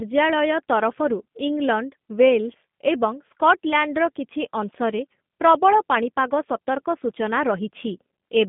କାର୍ଯ୍ୟାଳୟ ତରଫରୁ England, Wales ଏବଂ ସ୍କଟଲ୍ୟାଣ୍ଡର କିଛି ଅଂଶରେ ପ୍ରବଳ ପାଣିପାଗ ସତର୍କ ସୂଚନା ରହିଛି,